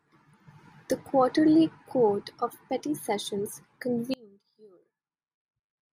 The quarterly Court of Petty Sessions convened here.